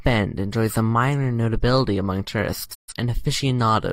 Bend enjoys a minor notability among tourists and aficionados